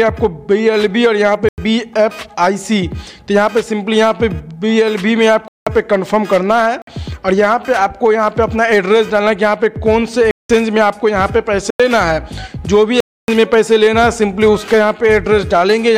आपको B L B और यहाँ पे बी एफ आई सी तो यहाँ पे सिंपली यहाँ पे बी एल बी में आपको पे कन्फर्म करना है और यहाँ पे आपको यहाँ पे अपना एड्रेस डालना है कि यहाँ पे कौन से एक्सचेंज में आपको यहाँ पे पैसे लेना है जो भी में पैसे लेना है सिंपली उसका यहाँ पे एड्रेस डालेंगे